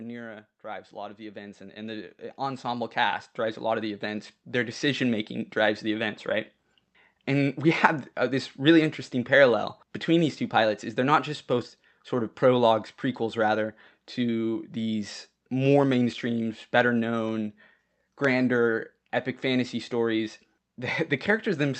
Rhaenyra drives a lot of the events, and, and the ensemble cast drives a lot of the events. Their decision making drives the events, right? And we have uh, this really interesting parallel between these two pilots: is they're not just both sort of prologues, prequels rather, to these more mainstreams, better known, grander epic fantasy stories the, the, characters